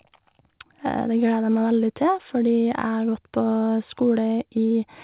Og det gleder jeg meg veldig til fordi jeg har gått på skole i